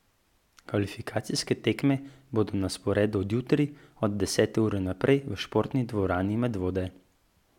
Kvalifikacijske tekme bodo na sporedu od jutri, od desete ure naprej, v športni dvorani Medvode.